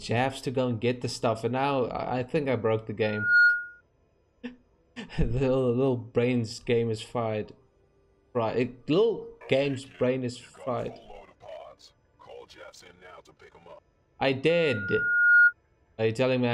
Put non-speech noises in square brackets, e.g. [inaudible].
Jaffs to go and get the stuff, and now I think I broke the game. [laughs] the little, little, brain's game is fired. Right, it, little game's brain is fired. I did. Are you telling me